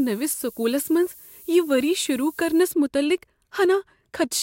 نٔوس سکولس منٛز یہ ؤری شروٗع کرنس متعلق ہنا